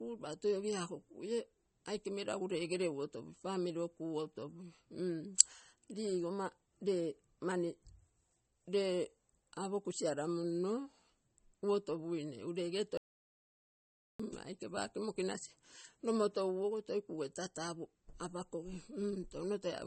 lopa toi ogii ako kuguie aike melagu legere uotopui famili oku uo topui. Ugoma lee ani, lee apo kusia ramunno uotopuine. egu lege toi aike pake mokinasi nomoto uguogo toi kuge tata pu apokogim touno toi